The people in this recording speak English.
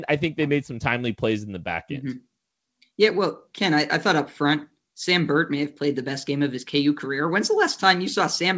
I think they made some timely plays in the back end. Mm-hmm. Yeah, well, Ken, I, I thought up front Sam Burt may have played the best game of his KU career. When's the last time you saw Sam